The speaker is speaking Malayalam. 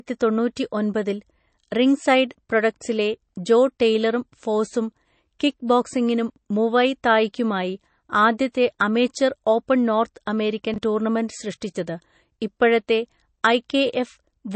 ആയിരത്തിതൊള്ളയിരത്തിതൊണ്ണൂറ്റിഒൻപതിൽ റിംഗ്സൈഡ് പ്രൊഡക്ട്സിലെ ജോ ടെയ്ലറും ഫോസും കിക്ക്ബോക്സിംഗിനും മുവൈ തായിയ്ക്കുമായി ആദ്യത്തെ amateur open North American tournament സൃഷ്ടിച്ചത്. ഇപ്പഴത്തേ ഐ കെ ഫ്